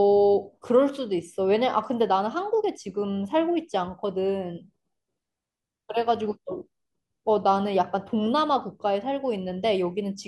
어, 그럴 수도 있어. 왜냐, 아, 근데 나는 한국에 지금 살고 있지 않거든. 그래가지고 어, 나는 약간 동남아 국가에 살고 있는데 여기는